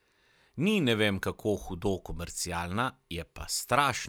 Ni ne vem kako hudo komercialna, je pa strašno